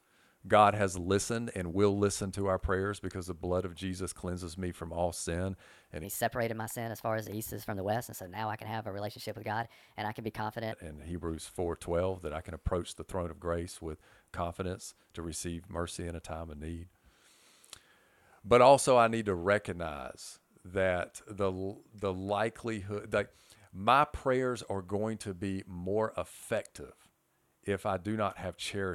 God has listened and will listen to our prayers because the blood of Jesus cleanses me from all sin and he separated my sin as far as the east is from the west and so now I can have a relationship with God and I can be confident in Hebrews 4:12 that I can approach the throne of grace with confidence to receive mercy in a time of need. But also, I need to recognize that the the likelihood like my prayers are going to be more effective if I do not have cherished